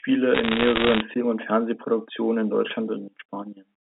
spiele in mehreren Film- und Fernsehproduktionen in Deutschland und in Spanien.